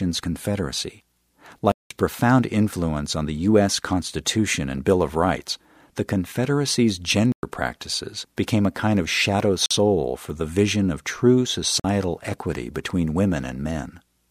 Confederacy. Like profound influence on the U.S. Constitution and Bill of Rights, the Confederacy's gender practices became a kind of shadow soul for the vision of true societal equity between women and men.